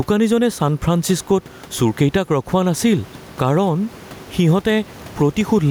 দোকানীজনে ছান ফ্ৰাঞ্চিস্কোত চোৰকেইটাক ৰখোৱা নাছিল কাৰণ সিহঁতে প্ৰতিশোধ